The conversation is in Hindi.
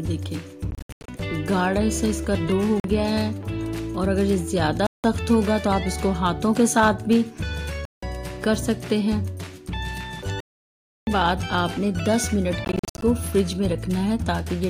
देखिए गाढ़ा से इसका डो हो गया है और अगर ये ज़्यादा सख्त होगा तो आप इसको हाथों के साथ भी कर सकते हैं बाद आपने 10 मिनट के लिए इसको फ्रिज में रखना है ताकि ये